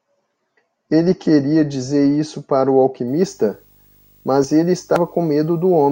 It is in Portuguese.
Ele queria dizer isso para o alquimista?, mas ele estava com medo do homem.